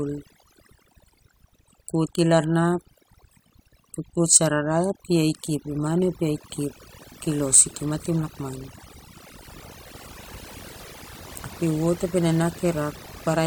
kol kot i larna ki kot sararai ap ki iaikep i ma ki los uti tim lakman i wot ap i nana i rak parai